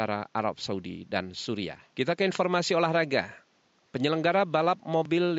antara Arab Saudi dan Suriah. Kita ke informasi olahraga. Penyelenggara balap mobil